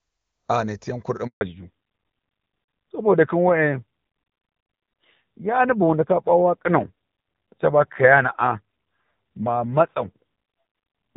ghani ti yan kurɗin jijju sabodi khin we'e yani bu wu ndaka p'a wa ƙhinau ca ba kayana'a ma matsau